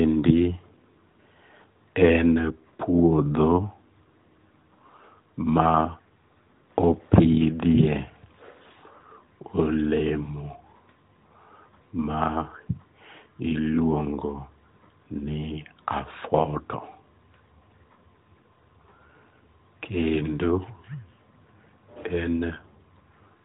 en puodho ma opidhie olemo ma iluongo ni afuoto kendo en